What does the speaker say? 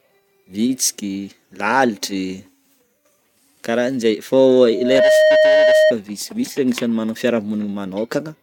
vitsiky, lalitry, karahanje fô le resaka aketo logna resaka visika, visika agnisan'ny managna ny fiarahamonina manokagna